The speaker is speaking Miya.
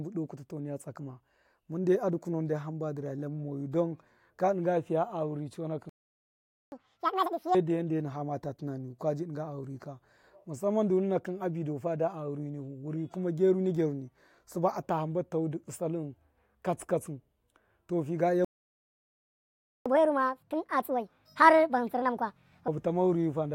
doo kutato niya tsakṫma, mun dai adukunuhun dai hamba dṫ ra iyabṫ moyu don ka dṫga fiya a wuri chonakṫn fiya dṫma iyadṫ feye da yanda fama tu tunaniyu kwaji dṫnga aghṫrwṫ ka, musamman du nuna kṫn abi dau fada a ghṫrwi nifu ghṫrwṫ kuma gyaruni gyaruni sṫba a ta hambatua dṫ ṫsaltṫn ṫsalṫn katsṫ katsi to figa iya bafe ru ma tun a tsuwai har bahin tsir na mukwa, fa butama ghṫrwṫ yu fan nda